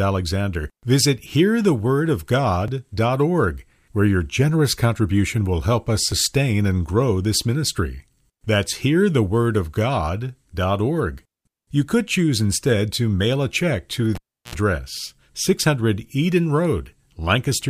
Alexander, visit hearthewordofgod.org, where your generous contribution will help us sustain and grow this ministry. That's hearthewordofgod.org. You could choose instead to mail a check to address, 600 Eden Road, Lancaster,